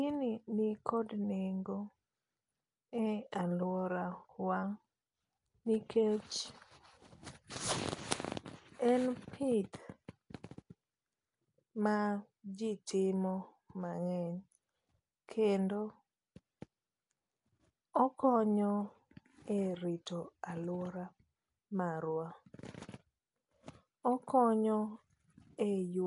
Gini nikod nengo e aluorawa nikech en pith maji timo mang'eny kendo okonyo e rio aluora marwa. Okonyo e